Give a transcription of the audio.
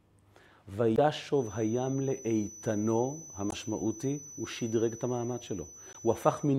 וישוב הים לאיתנו, המשמעות היא, הוא שדרג את המעמד שלו. הוא הפך